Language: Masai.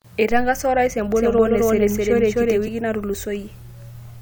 Eitangasa orais eboloto oo neseremishoreki te wiki natulusoyie